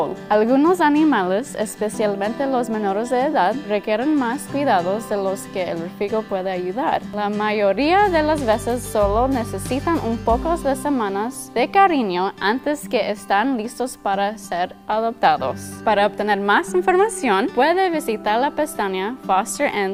Algunos animales, especialmente los menores de edad, requieren más cuidados de los que el refugio puede ayudar. La mayoría de las veces solo necesitan un pocos de semanas de cariño antes que están listos para ser adoptados. Para obtener más información, puede visitar la pestaña Foster